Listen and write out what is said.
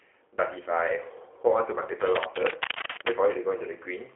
but if I hold on to my paper loses wait for it to go into the green